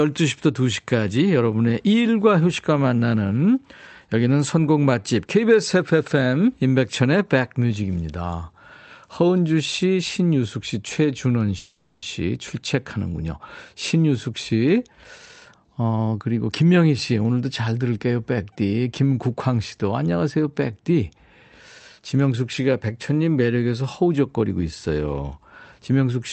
12시부터 2시까지 여러분의 일과 휴식과 만나는 여기는 선곡 맛집 KBS FFM 임백천의 백뮤직입니다. 허은주 씨, 신유숙 씨, 최준원 씨 출첵하는군요. 신유숙 씨, 어, 그리고 김명희 씨, 오늘도 잘 들을게요, 백디. 김국황 씨도 안녕하세요, 백디. 지명숙 씨가 백천님 매력에서 허우적거리고 있어요. 지명숙